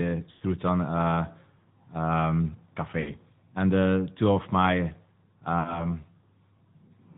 the Scruton uh, um, Cafe. And uh, two of my um,